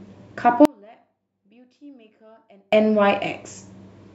Couple Lab Beautymaker and N Y X